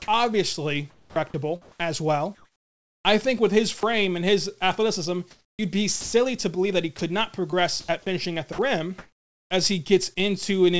obviously correctable as well. I think with his frame and his athleticism, you'd be silly to believe that he could not progress at finishing at the rim as he gets into an